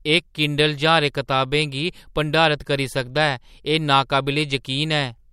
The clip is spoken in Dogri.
एह् किंडल ज्हारें कताबें गी भंडारत करी सकदा ऐ। एह् नाकाबले जकीन ऐ!